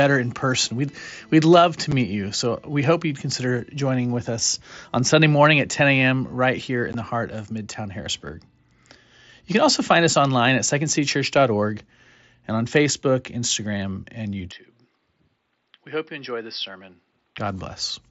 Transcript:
better in person. We'd, we'd love to meet you. So we hope you'd consider joining with us on Sunday morning at 10 a.m. right here in the heart of Midtown Harrisburg. You can also find us online at secondcitychurch.org and on Facebook, Instagram, and YouTube. We hope you enjoy this sermon. God bless.